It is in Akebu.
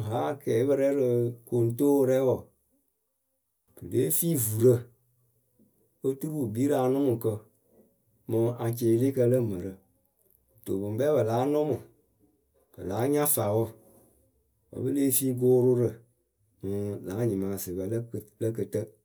haa akɛɛpǝ rɛ rɨ koŋtoowǝ rɛ wɔɔ, pɨ lée fii vurǝ oturu pɨ kpii rɨ anʊmʊkǝ. mɨ acɩɩlɩkǝ lǝ mǝrǝ. Kɨto pɨ ŋkpɛ pɨ láa nʊmʊ, pɨ láa nya faawǝ. wǝ́ pɨ lée fii gʊʊpirǝ mɨŋ lǎ nyɩmaasɩpǝ lǝ kɨ lǝ kɨtǝ.